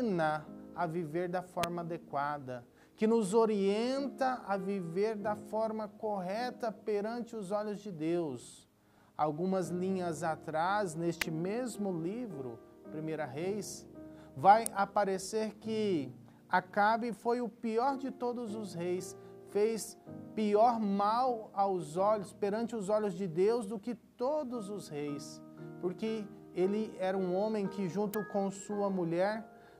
a viver da forma adequada, que nos orienta a viver da forma correta perante os olhos de Deus. Algumas linhas atrás, neste mesmo livro, Primeira Reis, vai aparecer que Acabe foi o pior de todos os reis, fez pior mal aos olhos, perante os olhos de Deus, do que todos os reis, porque ele era um homem que, junto com sua mulher,